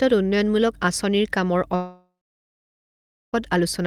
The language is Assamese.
উন্নয়নমলূক আঁচনিৰ কামৰ আলোচনা